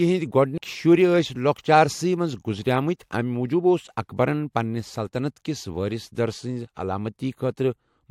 یِہِنٛدۍ گۄڈنِکۍ شُرۍ ٲسۍ لۄکچارسٕے منٛز گُزریمٕتۍ اَمہِ موٗجوٗب اوس اکبَرن پنٛنہِ سلطنٛت کِس وٲرث دَر سٕنٛزِ سَلامٔتی خٲطرٕ